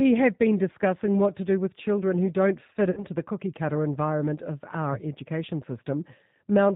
We have been discussing what to do with children who don't fit into the cookie cutter environment of our education system. Mount